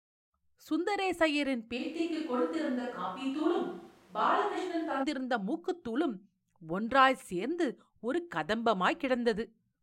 சுந்தரேசையரின் பேத்திக்கு கொடுத்திருந்த காப்பித்தூளும் பாலகிருஷ்ணன் தந்திருந்த மூக்குத்தூளும் ஒன்றாய் சேர்ந்து ஒரு கதம்பமாய் கிடந்தது